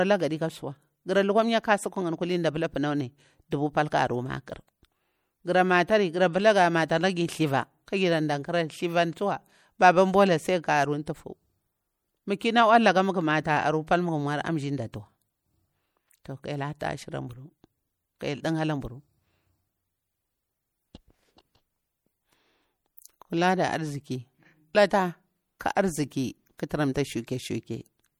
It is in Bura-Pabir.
laga gadika suwa. Gra kukwa miya kasulu ngani kulini panauni dubu pal kah aru makar, garah matari, grapal ga matalah gir thlivah ka girah nɗankarari, thlivan tsuwa babanbula sai guk aru ntifu. Mah kina uwallallah magu mati a aru pal magu nmuwar amji datiwa. Toh ka hyel arti ashira nburu, ka hyel ɗunha alan nbun kula da arziki, pɓata kah arziki katran ta shukeke.